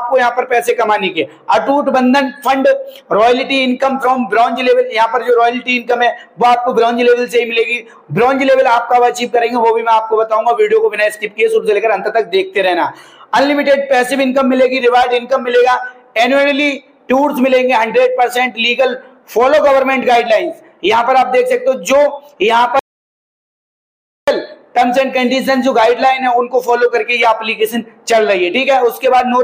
आपको यहाँ पर पैसे कमाने के अटूट बंधन fund royalty income from bronze level यहाँ पर जो रॉयल्टी इनकम है वो आपको ब्रॉन्ज लेवल से ही मिलेगी ब्रॉन्ज लेवल आपका अचीव करेंगे वो भी मैं आपको बताऊंगा वीडियो को बिना स्किप किए शुरू से लेकर अंत तक देखते रहना अनलिमिटेड पैसिव इनकम मिलेगी रिवार्ड इनकम मिलेगा एनुअली टूर्स मिलेंगे hundred legal follow government guidelines यहाँ पर आप देख सकते हो जो यहाँ पर टर्म्स एंड कंडीशन जो गाइडलाइन है उनको फॉलो करके ये एप्लीकेशन चल रही है ठीक है उसके बाद नो